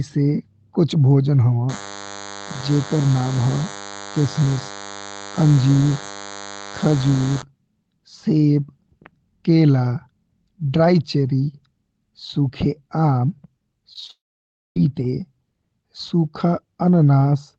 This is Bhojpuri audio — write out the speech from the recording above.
अइसन कुछ भोजान हवा जेकरे नाम है किसमिस, अंजीर, खजूर, सेब, केला, ड्राई चेरी, सुखा आम, पपीता, सुखा अनानास,